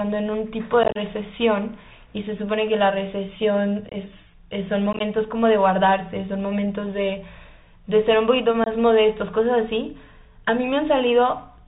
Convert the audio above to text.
en un tipo de recesión y se supone que la recesión es, es- son momentos como de guardarse, son momentos de de ser un poquito más modestos, cosas así, a mí me han salido